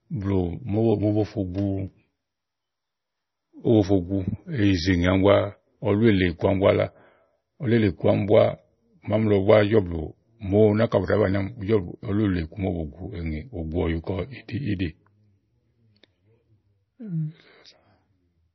blù màa ówó bo fo gu, màa ówó bo fo gu eyize ŋè ámi búá, ɔlú èle iku àámi búá lá, ɔlú èle ìku àámi búá màámi lɔ búá àá jɔ blù màa ówo náka bu ɖàá banìi ámi. ùú jɔ blù ɔlú èle iku màa ówó bòo gu eŋè ogu ɔyu kɔ íɖì.